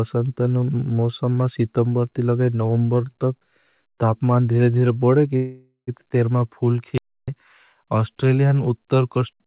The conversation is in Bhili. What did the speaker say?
मा फूल खिले। अस्ट्रेलियान